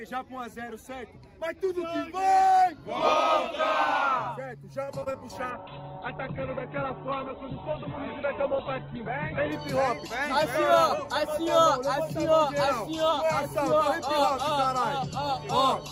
Japa 1x0, certo? Mas tudo que vai... Volta! Certo, Japa vai puxar, atacando daquela forma, quando todo mundo tiver com a mão pra cima. É hip hop. Assim, ó, assim, ó, assim, ó, assim, ó. Não é assalto, é hip hop, caralho. Ó, ó.